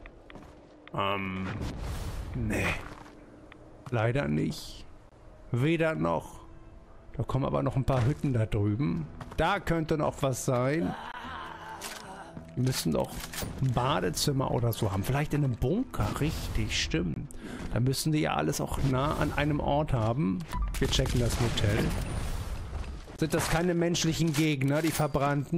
Ähm, nee. Leider nicht. Weder noch. Da kommen aber noch ein paar Hütten da drüben. Da könnte noch was sein. Wir müssen doch ein Badezimmer oder so haben. Vielleicht in einem Bunker. Richtig, stimmt. Da müssen die ja alles auch nah an einem Ort haben. Wir checken das Motel. Sind das keine menschlichen Gegner, die Verbrannten?